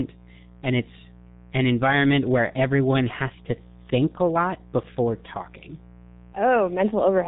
and it's an environment where everyone has to think a lot before talking. Oh, mental overhead,